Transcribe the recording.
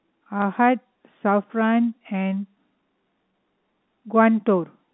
Ahad Zafran and Guntur